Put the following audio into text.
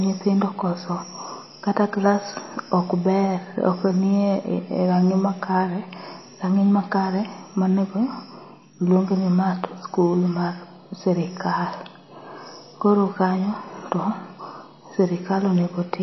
nyithindo okoso, kata klas ok ber, oknie rang'i makare, rang'iny makare manego luong ni ma to skul mar sirikal. Koro kanyo to sirikal onego otiye